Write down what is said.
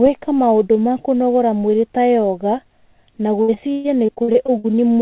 Gwĩka maũndũ ma kũnogora mwĩrĩ ta yoga na gwĩciria nĩ kũrĩ ũguni